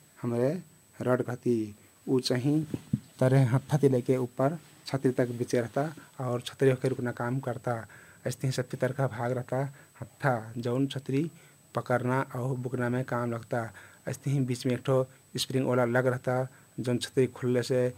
हम्रे रड कहती । उ चाहिं तरे हत्था ति लैके उप्पर छतरी तक बिच्चे रहता आउर छतरी ओहके रुक्ना काम कर्ता । अइस्तहीं सबति तरका भाग रहता हत्था जउन छतरी पकर्ना आउ बुक्नामे काम लग्ता । अइस्तहिं बिचमे एक ठो स्प्रिङ्ग ओला लक रहता जउन छतरी खुल्लेसे